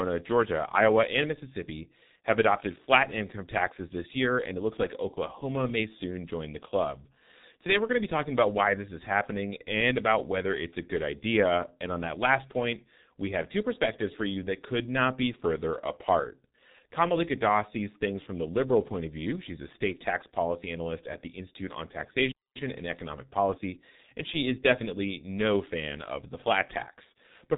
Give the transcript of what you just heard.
Georgia, Iowa, and Mississippi, have adopted flat income taxes this year, and it looks like Oklahoma may soon join the club. Today, we're going to be talking about why this is happening and about whether it's a good idea. And on that last point, we have two perspectives for you that could not be further apart. Kamolika Das sees things from the liberal point of view. She's a state tax policy analyst at the Institute on Taxation and Economic Policy, and she is definitely no fan of the flat tax. But